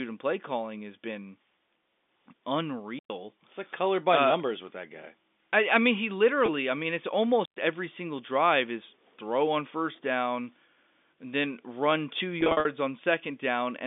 in play calling has been unreal. It's like colored by uh, numbers with that guy. I, I mean, he literally. I mean, it's almost every single drive is throw on first down, then run two yards on second down, and